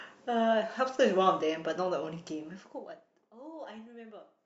uh hopscotch is one of them but not the only game I forgot what oh I remember